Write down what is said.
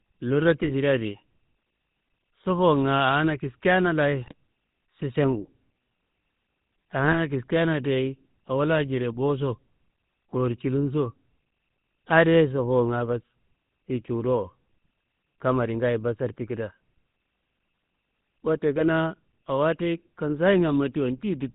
lurrati sirea adi, sofowunga awona kiskenalayi sisengu, awona kiskena ti ayi, awo la jire boso kuwuru culumso adiye sofowunga bas ti cudowo, kamma adi ngaayo basarti keda. Wotte kanaa awo ti kensayinga mattiwa ndeyedo